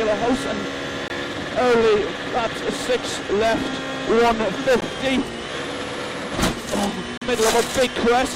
yellow house, and early flat six left, 150, oh, middle over big crest,